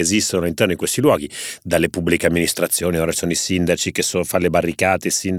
esistono all'interno di questi luoghi, dalle pubbliche amministrazioni, ora sono i sindaci che sono, fanno le barricate, i sindaci